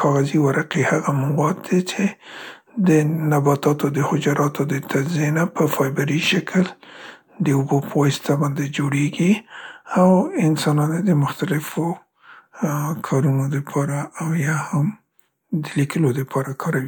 کاغذي ورقې هغه مواد دي څې د نباتاتو د حجراتو د تجزیې نه په فایبري شکل د اوبو په واسطه باندې جوړیګي او انسانان یې د مختلفو ا، کارونو دپاره او یا هم د لیکلو دپاره کاروي.